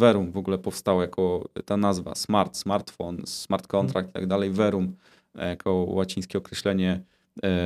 Verum w ogóle powstało jako ta nazwa, smart, smartphone, smart contract i tak dalej, verum e, jako łacińskie określenie e,